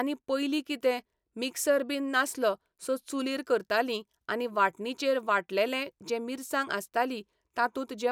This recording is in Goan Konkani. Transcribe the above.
आनी पयलीं कितें, मिक्सर बीन नासलो सो चुलीर करतालीं आनी वाटणीचेर वांट्टलेले जे मिरसांग आसताली तातूंत